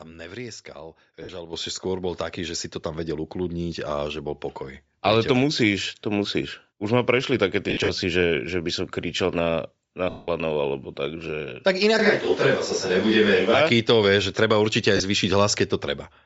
tam nevrieskal, vieš, alebo si skôr bol taký, že si to tam vedel ukludniť a že bol pokoj. Ale to musíš, to musíš. Už ma prešli také tie časy, že, že by som kričal na, na chalanov, alebo tak, že... Tak inak aj to treba, zase nebudeme treba? takýto, vieš, že treba určite aj zvyšiť hlas, keď to treba.